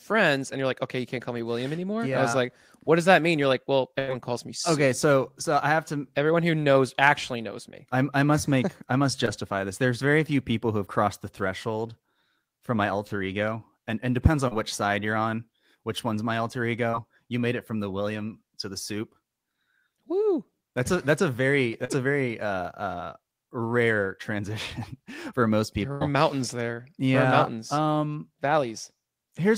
friends and you're like, "Okay, you can't call me William anymore." Yeah. I was like, "What does that mean?" You're like, "Well, everyone calls me Sue. Okay, so so I have to Everyone who knows actually knows me. I I must make I must justify this. There's very few people who have crossed the threshold from my alter ego and and depends on which side you're on, which one's my alter ego. You made it from the William to the soup. Woo! That's a that's a very that's a very uh, uh, rare transition for most people. There are mountains there. Yeah, there mountains. Um, valleys. Here's